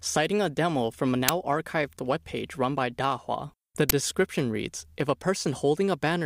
citing a demo from a now archived webpage run by Dahua. The description reads If a person holding a banner